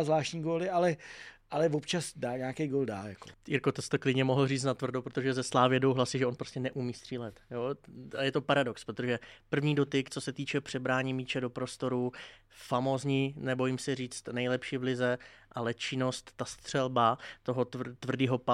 zvláštní góly, ale ale občas dá nějaký gol dá. Jako. Jirko, to jste klidně mohl říct na tvrdo, protože ze Slávě jdou hlasy, že on prostě neumí střílet. Jo? A je to paradox, protože první dotyk, co se týče přebrání míče do prostoru, famozní, nebojím se říct, nejlepší v lize, ale činnost, ta střelba toho tvrdého